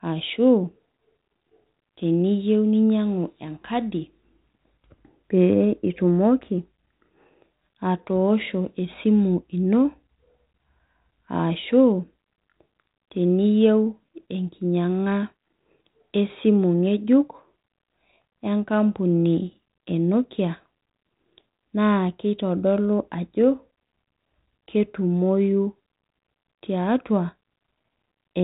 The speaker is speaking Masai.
ashu niyeu ninyang'u enkadi pee itumoki atosho esimu ino ashu teniyou enkinyang'a esimu ng'ejuk en kampunj ee Nokia naa kitodolu ajo ketumoi tiatua